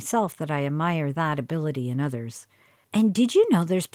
myself that I admire that ability in others. And did you know there's